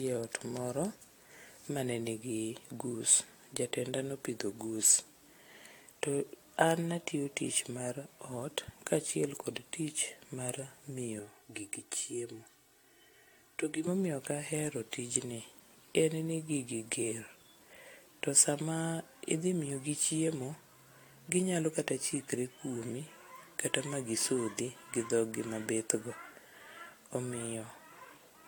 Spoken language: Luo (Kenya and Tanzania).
ot moro manenigi gus, jatenda nopidho gus. An natiyo tich mar ot, kaachiel kod tich mar miyo gigi chiemo. To gimomiyo okahero tijni en ni gigi ger. To sama idhi miyigi chiemo, ginyalo kata chikre kuomi kata ma gisodhi gi dhog gi mabithgo. Omiyo